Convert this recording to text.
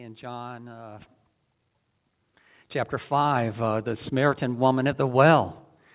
in John uh, chapter 5, uh, the Samaritan woman at the well,